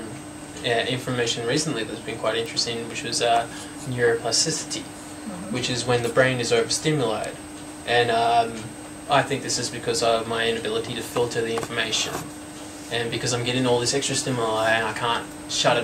yeah, uh, information recently that's been quite interesting, which was uh, neuroplasticity, mm -hmm. which is when the brain is overstimulated. And um, I think this is because of my inability to filter the information and because I'm getting all this extra stimuli and I can't shut it